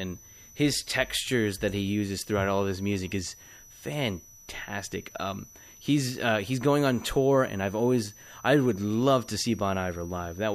and his textures that he uses throughout all of his music is fantastic. Um, he's uh, he's going on tour, and I've always I would love to see Bon Iver live. That